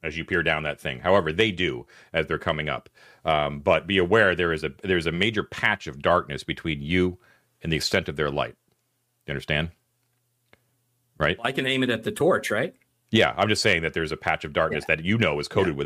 as you peer down that thing. However, they do as they're coming up. Um, but be aware there is a there is a major patch of darkness between you and the extent of their light. You understand? Right. Well, I can aim it at the torch, right? Yeah, I'm just saying that there's a patch of darkness yeah. that you know is coated yeah. with